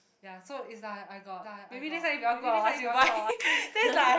ya so it's like I got maybe next time if you want go I will ask you buy then it's like I